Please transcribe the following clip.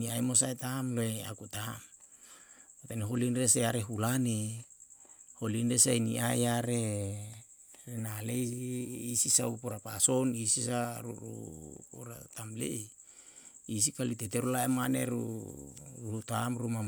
niae mosae ta'm loe aku ta'm matane huline se are hulane holine sae nia yare renalei i sisa u pura pa'ason i sisa ruru ura tamle'i isi kalu teteru lae mane rutam ruma